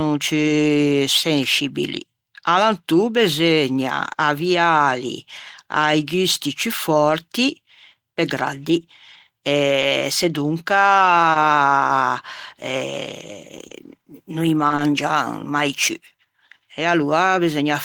son ciù senscibili. Alantô beseugna avviâli a-i gusti ciù fòrti pe graddi eh sedonca eh no î mangian mai ciù e aloa beseugna